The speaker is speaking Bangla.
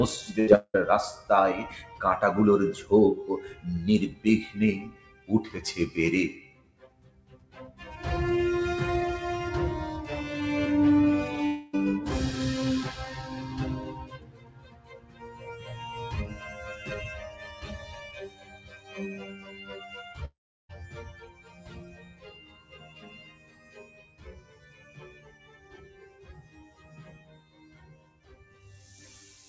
মসজিদে রাস্তায় কাঁটাগুলোর ঝোপ নির্বিঘ্নে উঠেছে বেড়ে